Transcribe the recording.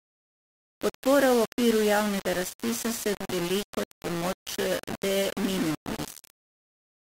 Podpora v okviru javnega razpisa se dodeli kot pomoč de minimis.